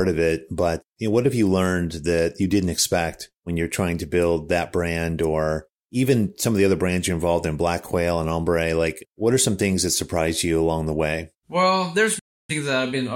of it. But you know, what have you learned that you didn't expect when you're trying to build that brand or even some of the other brands you're involved in, Black Whale and Ombre? Like, what are some things that surprised you along the way? Well, there's things that I've been